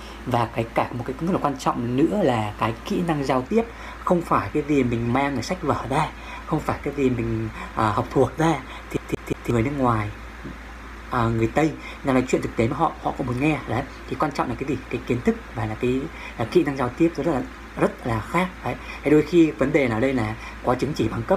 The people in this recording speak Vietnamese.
và cái cả một cái rất là quan trọng nữa là cái kỹ năng giao tiếp không phải cái gì mình mang ở sách vở ra không phải cái gì mình à, học thuộc ra thì người nước ngoài à, người tây là nói chuyện thực tế mà họ họ cũng muốn nghe đấy thì quan trọng là cái gì cái kiến thức và là cái là kỹ năng giao tiếp rất là rất là khác đấy hay đôi khi vấn đề là đây là có chứng chỉ bằng cấp